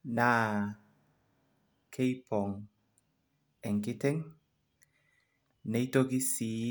naa keipong' enkiteng' nitoki sii